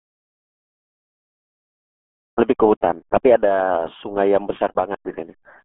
Lebih ke hutan, tapi ada sungai yang besar banget di sini.